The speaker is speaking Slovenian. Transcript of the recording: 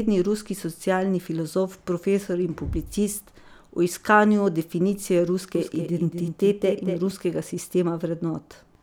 ugledni ruski socialni filozof, profesor in publicist, o iskanju definicije ruske identitete in ruskega sistema vrednot.